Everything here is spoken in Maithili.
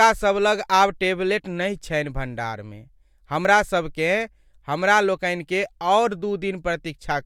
सभ लग आब टेबलेट नहि छन्हि भण्डार में हमरा सभकेँ। हमरा लोकनि के आओर दू दिन प्रतीक्षा